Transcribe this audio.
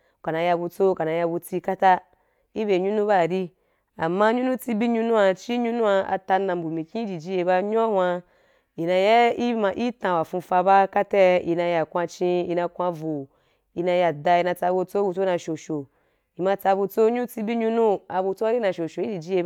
u kana ya butso u kana ya buti kata i bye nyunu ba ri ama nyunu tsibi nyunua chi nyunu atam na mpuu mikin i jiji ye ba nyunu hun i na ya i tan mana’a i tan wa fuufa ba kata i ya na kwan’a chin i na kwan voo i na ya da i na tsa butso, butso na i shoshow i ma tsa butso nyunu tsibi nyunu abutso na i shosho i jiji ye